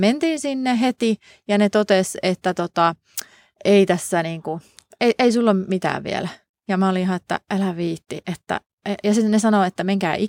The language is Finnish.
mentiin sinne heti ja ne totes, että tota, ei tässä niin kuin, ei, ei sulla ole mitään vielä. Ja mä olin ihan, että älä viitti, että ja sitten ne sanoo, että menkää